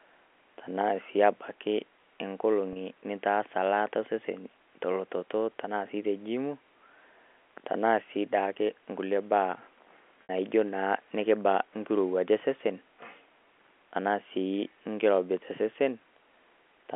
anaa sii abaiki inkolong'i nitaasa elaata o sesen tolototo anaa sii te jiim tanaa sii daake inkulie baa naijo naa enekibaa enkirouwaj osesen anaa sii enkirobi te sesen